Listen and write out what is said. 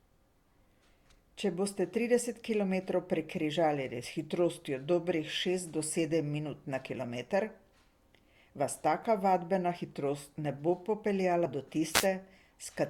Če boste trideset kilometrov prekrižarili hitrostjo dobrih šest do sedem minut na kilometer, vas taka vadbena hitrost ne bo popeljala do tiste, s